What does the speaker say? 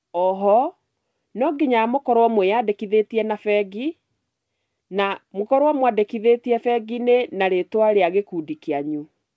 oho, no nginya mũkorwo mwĩyandĩkithĩtie na bengi, na mũkorwo mwandĩkithĩtie bengi-inĩ na rĩtwa rĩa gĩkundi kĩanyu,